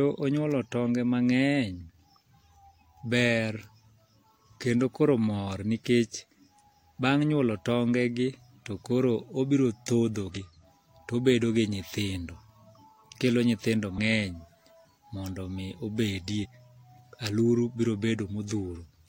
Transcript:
onyuolo tonge mang'eny. Ber kendo koro mor nikech bang' nyuolo tonge gi to koro obro thodhogi tobedo gi nyithindo. Kelo nyithindo mang'eny, mondo mi obedie, aluro bro bedo modhuro.